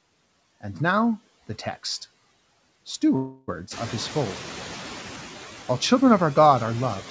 And now the text Stewards of his fold. All children of our God are loved.